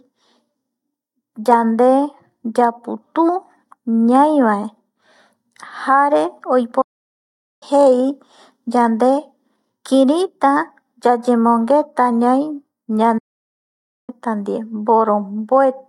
yande yaputu ñai va jare oipota jei yande kirei yayenmogueta ñai ndie borombuete